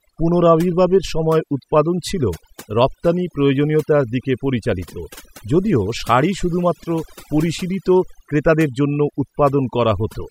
পুনরাবির্ভাবের সময় উৎপাদন ছিল, রপ্তানি প্রয়োজনীয়তার দিকে পরিচালিত। যদিও শাড়ি শুধুমাত্র পরিশীলিত ক্রেতাদের জন্য উত্পাদন করা হতো।